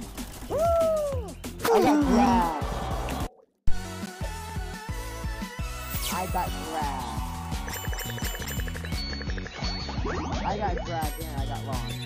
Woo! I got grabbed!